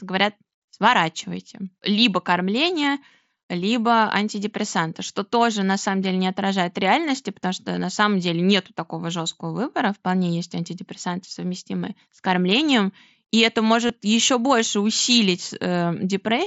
говорят, сворачивайте. Либо кормление – либо антидепрессанты, что тоже на самом деле не отражает реальности, потому что на самом деле нету такого жесткого выбора, вполне есть антидепрессанты, совместимые с кормлением, и это может еще больше усилить э, депрессию,